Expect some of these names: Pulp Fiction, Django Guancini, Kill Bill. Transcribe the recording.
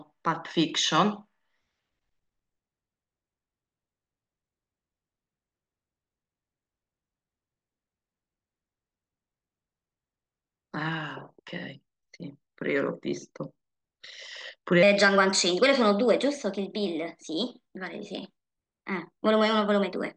Pulp Fiction. Ah, ok, sì, pure io l'ho visto. Pure Django Guancini. Quelle sono due, giusto? Kill Bill, sì, mi pare di sì. Eh, volume 1, volume 2.